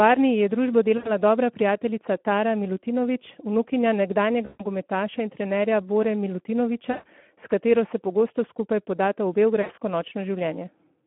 kavarni ji je družbo delala dobra prijateljica Tara Milutinović, vnukinja nekdanjega nogometaša in trenerja Bore Milutinovića, s katero se pogosto skupaj podata v beograjsko nočno življenje.